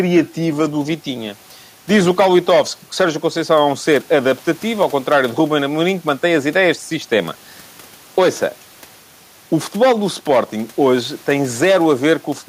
criativa do Vitinha. Diz o Kalitovski que Sérgio Conceição é um ser adaptativo, ao contrário de Ruben Amorim, que mantém as ideias de sistema. Ouça, o futebol do Sporting hoje tem zero a ver com o